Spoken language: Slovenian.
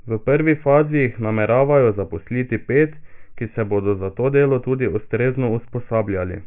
V prvi fazi jih nameravajo zaposliti pet, ki se bodo za to delo tudi ustrezno usposabljali.